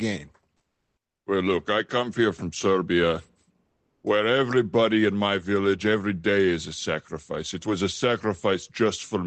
game. Well, look, I come here from Serbia where everybody in my village every day is a sacrifice. It was a sacrifice just for